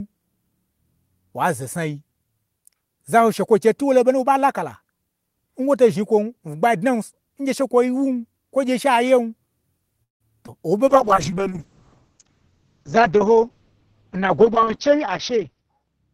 wozo snayi, zaho shekwon chei twu wo loɓo nunwo ɓa lakala n woto zhni kwon bwu gbai dna, ngye shekwo wun, kwo gye sha yen, to to woɓo ɓaɓwazhi ɓonu, za doho, n na gwoi ɓwan chowyi ashe,